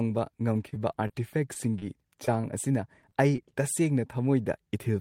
ꯐꯪꯕ ꯉꯝꯈꯤꯕ ꯑꯥꯔꯇꯤꯐꯦꯛꯁꯤꯡꯒꯤ ꯆꯥꯡ ꯑꯁꯤꯅ ꯑꯩ ꯇꯁꯦꯡꯅ ꯊꯃꯣꯏꯗ ꯏꯊꯤꯜ